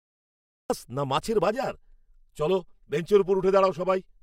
না মাছের বাজার? চলো, বেঞ্চের ওপর উঠে দাঁড়াও সবাই!